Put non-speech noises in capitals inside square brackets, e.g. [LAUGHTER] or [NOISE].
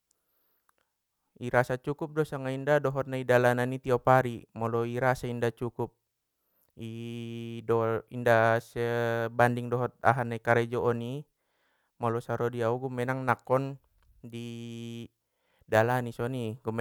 i rasa cukup do sanga inda dohot na i dalanan i tiop ari, molo i rasa inda cukup [HESITATION] inda se [HESITATION] banding dohot aha na i karejo on i, molo saro di au ummenang nangkon i dalani songoni